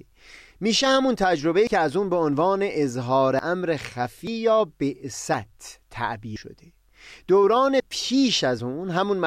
میشه همون تجربه ای که از اون به عنوان اظهار امر خفی یا بعثت تعبیر شده دوران پیش از اون همون